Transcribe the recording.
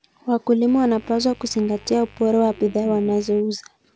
Wakulima wanapaswa kuzingatia ubora wa bidhaa wanazouza.